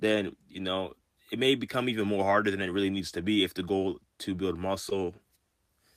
then you know it may become even more harder than it really needs to be if the goal to build muscle